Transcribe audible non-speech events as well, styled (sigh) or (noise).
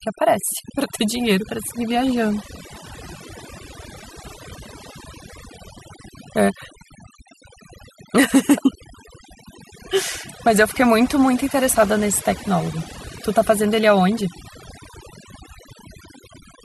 que aparece, (laughs) pra ter dinheiro pra seguir viajando. É, Mas eu fiquei muito, muito interessada nesse tecnólogo. Tu tá fazendo ele aonde?